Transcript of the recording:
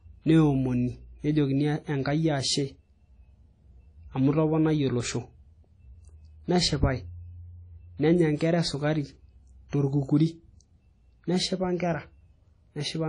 neomoni nejokini enkai ashe amu itoponayie olosho neshipai nenya inkera esukari torkukuri neshipa inkera neship